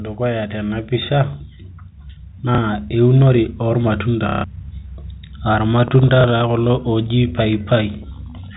dukuya tena pisha naa eunore oormatunda.aa irmatunda taa kulo ooji paipai,